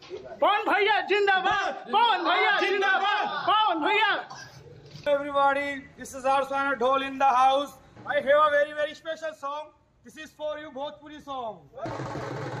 पवन भैया जिंदाबाद पवन भैया जिंदाबाद पवन भैया everybody this is arsana dhol in the house i have a very very special song this is for you bhojpuri song